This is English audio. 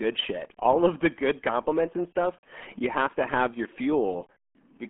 good shit, all of the good compliments and stuff. You have to have your fuel